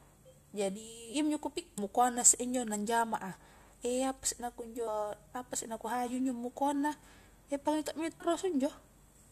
Jadi, iyyaminjo ku pikkiri mukoang na isse injo, nangjama a, apasse nakua injo, apasse na ku haju injo mukoang na, pakunjo tokmi tarrusu injo.